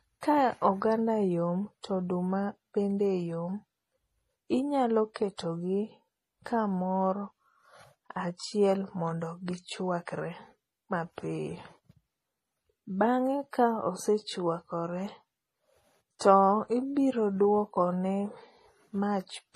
ka oganda yom, to oduma bende yom, inyalo ketogi kamoro achiel mondo gichuakre mapiyo. Bang'e ka ose chuakore to ibiro duokone mach